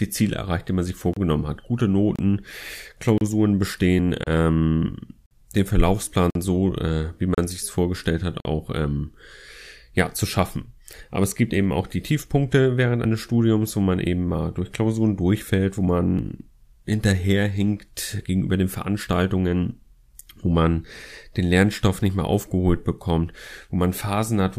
die Ziele erreicht, die man sich vorgenommen hat. Gute Noten, Klausuren bestehen, ähm, den Verlaufsplan so, äh, wie man sich es vorgestellt hat, auch ähm, ja, zu schaffen. Aber es gibt eben auch die Tiefpunkte während eines Studiums, wo man eben mal durch Klausuren durchfällt, wo man hinterherhinkt gegenüber den Veranstaltungen, wo man den Lernstoff nicht mehr aufgeholt bekommt, wo man Phasen hat, wo